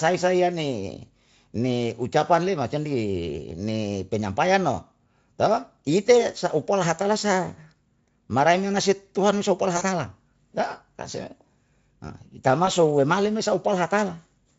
sai saiyane ne ucapan le macam di ne penyampaian no, to? Ite saupuo lahatala sa, marai me na se tuhan mo sopu lahatala, to? Ka seme? itama sou waemale ne sa upa lahatala,